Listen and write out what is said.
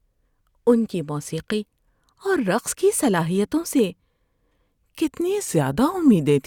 ان کی موسیقی اور رقص کی صلاحیتوں سے کتنی زیادہ امیدیں